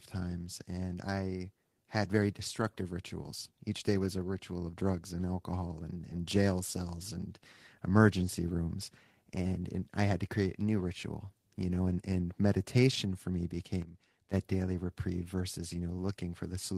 of times and I had very destructive rituals. Each day was a ritual of drugs and alcohol and, and jail cells and emergency rooms. And, and I had to create a new ritual, you know, and, and meditation for me became that daily reprieve versus, you know, looking for the